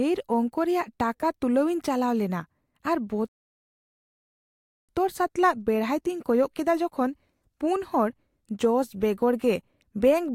ᱰᱷᱮᱨ ᱚᱝᱠᱚ ᱨᱮᱭᱟᱜ ᱴᱟᱠᱟ ᱛᱩᱞᱟᱹᱣ ᱤᱧ ᱪᱟᱞᱟᱣ ᱞᱮᱱᱟ ᱟᱨ ᱵᱚᱛᱚᱨ ᱥᱟᱛᱟᱞᱟᱜ ᱵᱮᱲᱦᱟᱭ ᱛᱮᱧ ᱠᱚᱭᱚᱜ ᱠᱮᱫᱟ ᱡᱚᱠᱷᱚᱱ ᱔ ᱦᱚᱲ ᱡᱚᱥ ᱵᱮᱜᱚᱨ ᱜᱮ ᱵᱮᱝᱠ